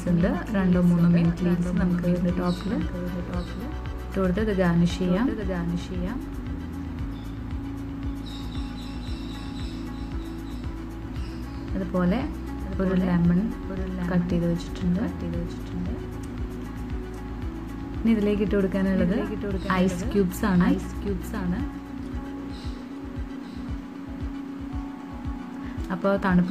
mint leaves ഉണ്ട് രണ്ടോ മൂന്നോ മിൻറ്റ് ലീവ്സ് നമുക്ക് അതിൻ്റെ ടോപ്പിൽ ഇട്ട് കൊടുത്ത് അത് ഗാർണിഷ് ചെയ്യാം അതുപോലെ ഒരു ലെമൺ കട്ട് ചെയ്ത് വെച്ചിട്ടുണ്ട് ഇനി ഇതിലേക്ക് ഇട്ട് കൊടുക്കാനുള്ളത് ഐസ് ക്യൂബ്സ് ആണ്